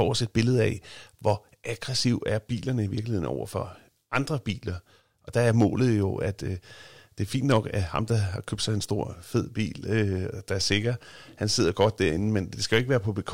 også et billede af, hvor aggressiv er bilerne i virkeligheden over for andre biler. Og der er målet jo, at øh, det er fint nok, at ham, der har købt sig en stor, fed bil, øh, der er sikker, han sidder godt derinde, men det skal jo ikke være på